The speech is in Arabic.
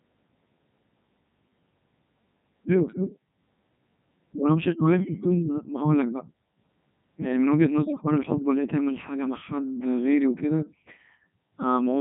حلو حلو ولو مش الولاد يكون ما هقول لك بقى يعني من وجهه نظر حوار الحب ولا تعمل حاجه مع حد غيري وكده آه ما هو